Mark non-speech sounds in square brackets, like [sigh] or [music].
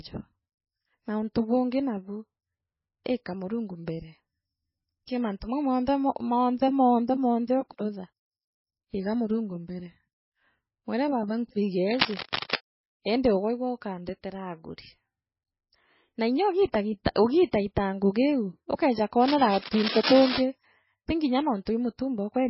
ajo na untu bungi nabu iika murungu mbele kiima ntumu montomo, [hesitation] montho montho montho okurutha, iga murungu mbere, mwire Baaba [noise] nkwigeji. indi ugwe igwe ukandetera aanguri na inya ugiitagi ugiitaitaa ngugi iu ukeeja kwonera twinto tungi ntinginya nontu ii matumba ukwendia